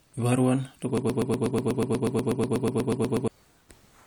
iborwon logoiwek